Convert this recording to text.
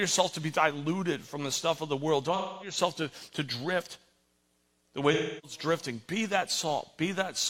yourself to be diluted from the stuff of the world. Don't yourself to, to drift the way drifting. Be that salt. Be that